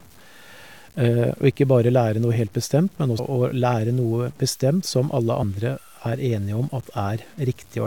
Og ikke bare lære noe helt bestemt, men også å lære noe bestemt som også alle andre er enig om at er riktig